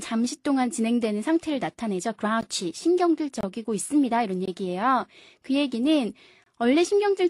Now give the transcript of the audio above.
잠시 동안 진행되는 상태를 나타내죠. grouchy, 신경질적이고 있습니다. 이런 얘기예요. 그 얘기는 원래 신경질적인